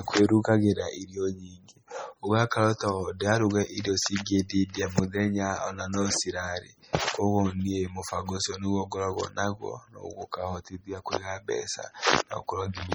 kwĩrugagĩra irio nyiingĩ, ũgakora taa ndĩraruga irio ciingendindia mũthenya ona no cirare. Kũoguo niĩ mũbango ũcio nĩguo ngoragwo ũguo ũkaahotothia kũiga mbeca na gũkorwo ngĩmenya